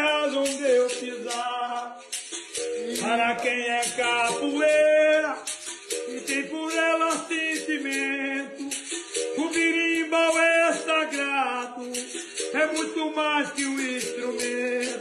terras onde eu pisar. Para quem é capoeira e tem por ela sentimento, o birimbau é sagrado, é muito mais que um instrumento.